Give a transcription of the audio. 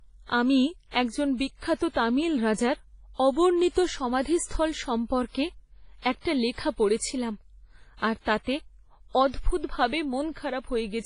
আমি একজন বিখ্যাত তামিল রাজার অবর্ণিত সমাধিস্থল সম্পর্কে একটা লেখা পড়েছিলাম আর তাতে অদ্ভুতভাবে মনখারাপ হয়ে